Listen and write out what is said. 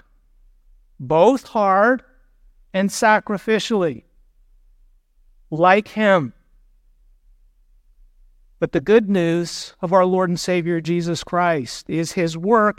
both hard and sacrificially, like him. But the good news of our Lord and Savior Jesus Christ is his work